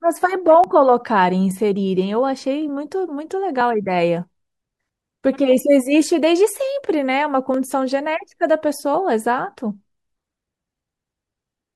Mas foi bom colocarem, inserirem. Eu achei muito, muito legal a ideia. Porque isso existe desde sempre, né? É Uma condição genética da pessoa, exato.